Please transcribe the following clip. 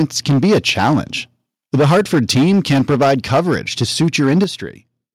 can be a challenge. The Hartford team can provide coverage to suit your industry.